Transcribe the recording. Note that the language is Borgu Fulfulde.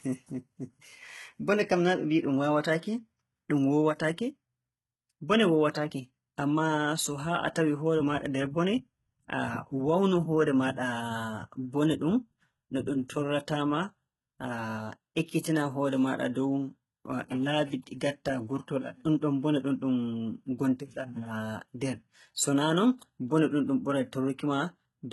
bone kam naa ɓe mbii ɗum waawataake, ɗum woowataake. Bone woowataake. Ammaa so haa a tawii hoore maaɗa nder bone waawanu hoore maaɗa bone ɗum no ɗum torrataa ma, ekkitina hoore maaɗa dow laabi ɗi ngaɗta mburto-ɗaa ɗumɗon bone ɗumɗon ngontir-ɗaa nder. So naa non bone ɗum, ɗum ɓuray torruki ma